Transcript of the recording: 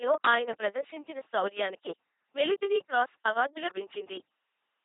ఆయన ప్రదర్శించిన శౌర్యానికి మిలిటరీ క్రాస్ అవార్డు లభించింది.